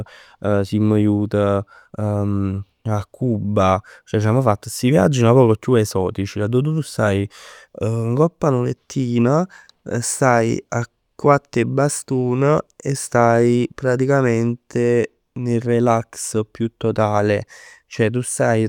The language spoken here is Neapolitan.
Simm jut 'a Cuba. Ceh c'amma fatt sti viagg nu poc esotici. Arò tu t' staje ngopp 'a nu lettin. Stai a quatt 'e bastun e stai praticamente nel relax più totale. Ceh tu stai